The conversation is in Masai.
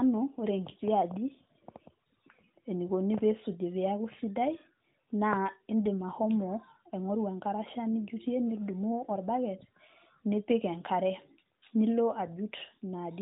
, ore enkiti aji enikoni pisuji peaku sidai naa indim ashomo aingoru enkarasha nijutie nidumu orbaket nipik enkare. Nilo ajut inaaji